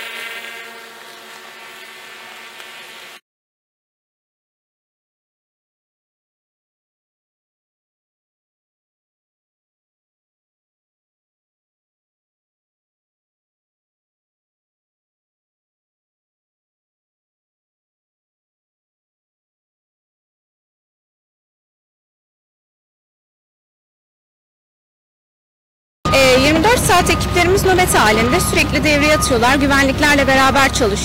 24 saat ekiplerimiz nöbet halinde sürekli devre atıyorlar. Güvenliklerle beraber çalışıyor